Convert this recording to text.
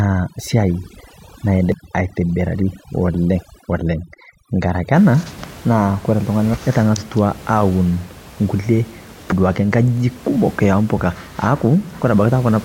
naa siai naendelearitaa aitibirarii oleng' oleng' ngarakee anaa naa kore ltung'anaa ketang'asutua awun nkulie pukaa nkajijik kumoo empukaa aaku kore abakii taa kunaa